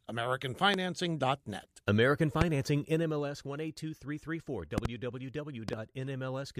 AmericanFinancing.net. American Financing, NMLS 182334, www.nmlsconsumeraccess.org.